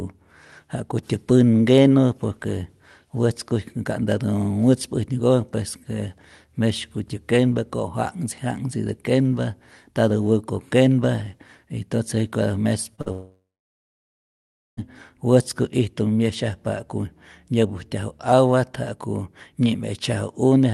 ja'kutyä pänh nkenu, por que wätzkuy ka'ntatä wätzpa äjtyä nkopak pue e mesykutyä kenpa ko'ja'mtzi'ja'mtzitä kenpa, ntatä wäko kenpa, entonce jikotaje mespa wätzkuy ijtu myesyajpa ja'ku nyäpujtyaju awat, ja'ku nyi'me'tzyaju une,